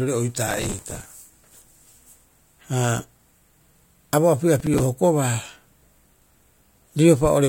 roo'ore oitaa'iita. Ha a bo api'api'oo ahokobaa riopa oo'ore